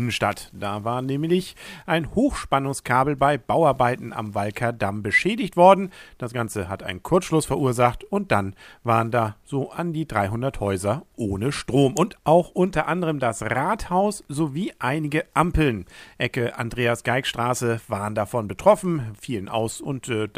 Innenstadt. Da war nämlich ein Hochspannungskabel bei Bauarbeiten am Walker Damm beschädigt worden. Das Ganze hat einen Kurzschluss verursacht und dann waren da so an die 300 Häuser ohne Strom. Und auch unter anderem das Rathaus sowie einige Ampeln. Ecke Andreas-Geig-Straße waren davon betroffen, fielen aus und äh,